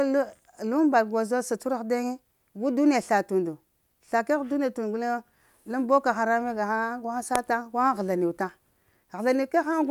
luwan mbaɗ gooz sa cuhura ah de yiŋi gu duniya sha t'undu sla kəgh duniya t'und guleŋ laŋ boko haame ga ghaŋa gu ghaŋ sata gu ghaŋ həzla new ta, həzla ni kegh haŋ